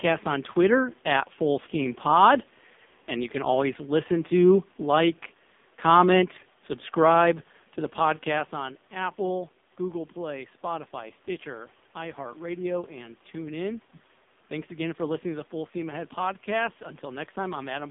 on Twitter at Full Steam Pod. And you can always listen to, like, comment, subscribe to the podcast on Apple, Google Play, Spotify, Stitcher, iHeartRadio, and tune in. Thanks again for listening to the Full Steam Ahead podcast. Until next time, I'm Adam